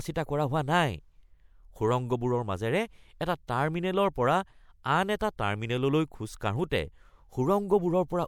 চোৱাচিতা কৰা হোৱা নাই। সুৰংগবোৰৰ মাজেৰে এটা টাৰ্মিনেলৰ পৰা আন এটা টাৰ্মিনেললৈ খোজ কাঢ়োঁতে সুৰংগবোৰৰ পৰা